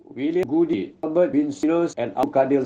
William Goode Albert Winsemius and Abdul Kadir